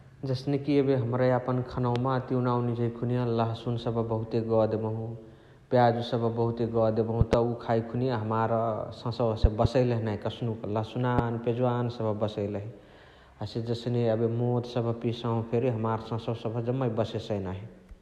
जसनेकी एबे हमरा यापन खानवम तिउनावा निझै खुनिया लहसुन सबहा बहुते गहा देबहु । प्याजु सबहा बहुते गहा देबहु त उअ खाइ खुनिया हमार ससवा हसे बसैलही नही कसनुक लहसुनानी प्याजुआनी सबहा बसैलही । हसे जस्ने अबे मोद समह पियसाहु फेरी हमार ससवा जामऐ बसेसै नाही ।